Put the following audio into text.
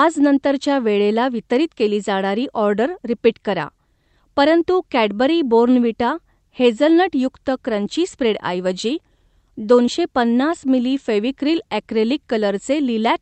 आज नंतरच्या वेळेला वितरित केली जाणारी ऑर्डर रिपीट करा परंतु कॅडबरी बॉर्नव्हिटा हेझलनटयुक्त क्रंची स्प्रेडऐवजी दोनशे पन्नास मिली फेविक्रिल ऍक्रेलिक कलरचे लिलॅक